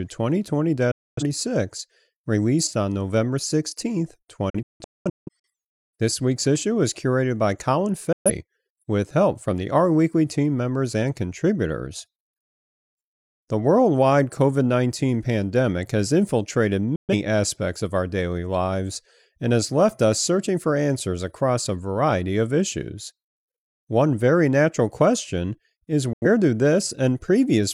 2020 46, released on November 16th, 2020. This week's issue is curated by Colin Fay, with help from the R Weekly team members and contributors. The worldwide COVID 19 pandemic has infiltrated many aspects of our daily lives and has left us searching for answers across a variety of issues. One very natural question is where do this and previous